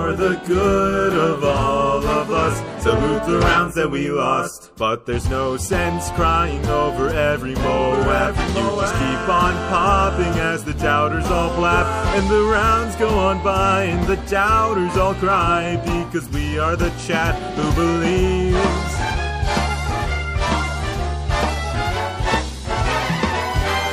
the good of all of us, Salute the rounds that we lost. But there's no sense crying over every Moab. You just keep on popping as the doubters all flap And the rounds go on by and the doubters all cry. Because we are the chat who believes.